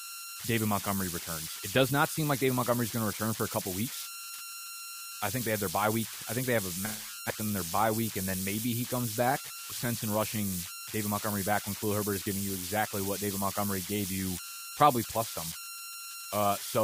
David Montgomery returns. It does not seem like David Montgomery is going to return for a couple weeks. I think they have their bye week. I think they have a match in their bye week, and then maybe he comes back. sense in rushing David Montgomery back when Khalil Herbert is giving you exactly what David Montgomery gave you, probably plus some. Uh, so